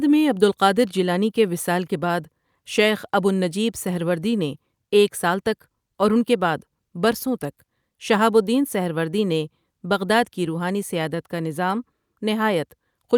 میں عبد القادِر جیلانی کے وِصال کے بعد شیخ ابو النجیب سہروردی نے ایک سال تک اور اُن کے بعد برسوں تک شہاب الدین سہروردی نے بغداد کی روٗحانی سیادت کا نظام نہایت